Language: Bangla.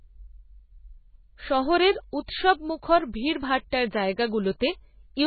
শহরের, উত্সবমুখর ভিড়ভাট্টার জায়গা গুলোতে,